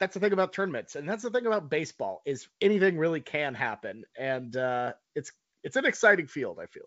that's the thing about tournaments, and that's the thing about baseball is anything really can happen, and uh, it's it's an exciting field. I feel